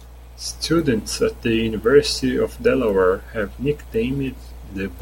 Students at the University of Delaware have nicknamed it The